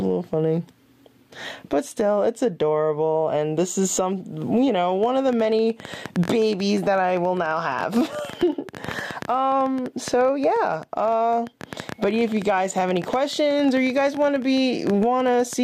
little funny. But still, it's adorable, and this is some, you know, one of the many babies that I will now have. um, so yeah, uh, but if you guys have any questions or you guys want to be, want to see